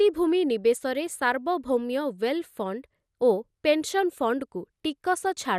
ଭିତ୍ତିଭୂମି ନିବେଶରେ ସାର୍ବଭୌମ୍ୟ ୱେଲ୍ ଫଣ୍ଡ ଓ ପେନସନ୍ ଫଣ୍ଡକୁ ଟିକସଛାଡ଼